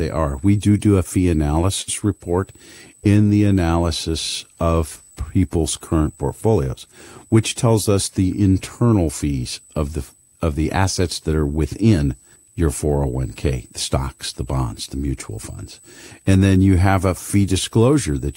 they are. We do do a fee analysis report in the analysis of people's current portfolios, which tells us the internal fees of the of the assets that are within your 401k, the stocks, the bonds, the mutual funds. And then you have a fee disclosure that